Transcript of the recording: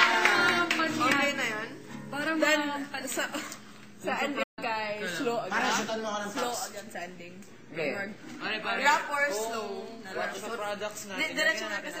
Sa Yung ending, Brad, guys. ikaw na. Para again. shootan mo ako ng Slow props. again sa ending. Okay. Ano ba? Rap or oh. slow? Na rap. What sa products Di- natin? diretso na kasi